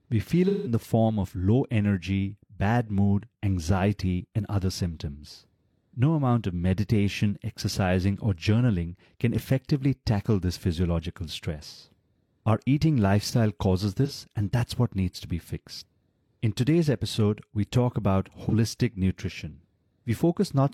We feel the form of low energy, bad mood, anxiety, and other symptoms. No amount of meditation, exercising, or journaling can effectively tackle this physiological stress. Our eating lifestyle causes this, and that's what needs to be fixed. In today's episode, we talk about holistic nutrition. We focus not